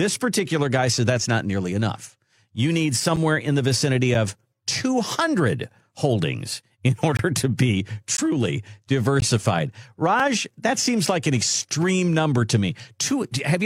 This particular guy said that's not nearly enough. You need somewhere in the vicinity of 200 holdings in order to be truly diversified. Raj, that seems like an extreme number to me. Two, have you